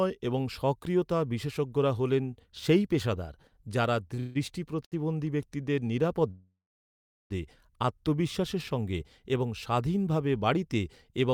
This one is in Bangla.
এবং সক্রিয়তা বিশেষজ্ঞরা হলেন, সেই পেশাদার, যাঁরা দৃষ্টি প্রতিবন্ধী ব্যক্তিদের নিরাপদে, আত্মবিশ্বাসের সঙ্গে এবং স্বাধীনভাবে বাড়িতে এবং